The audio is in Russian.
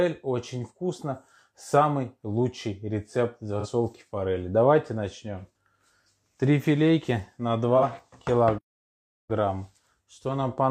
очень вкусно. Самый лучший рецепт засолки форели. Давайте начнем. Три филейки на 2 килограмма что нам